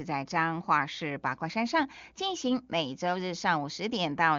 在彰化市八卦山上进行。每周日上午十点到